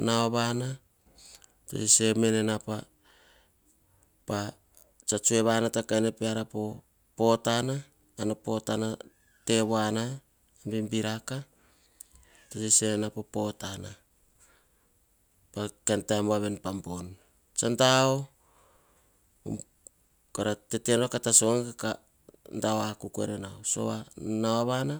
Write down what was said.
Nauova tsa tsoe vanata kaina peara pana poh tana tevoawa, to sesena potana kain taim voaveni pah bon. Tetenora katasogafa kah dao akukoere nauo,